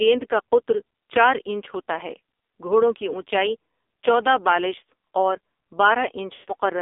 گیند کا قطر چار انچ ہوتا ہے گھوڑوں کی اونچائی چودہ بالشت اور بارہ انچ مقرر